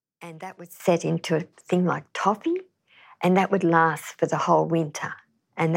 and that would set into a thing like toffee, and that would last for the whole winter. And